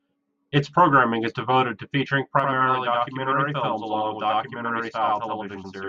Its programming is devoted to featuring primarily documentary films along with documentary-style television series.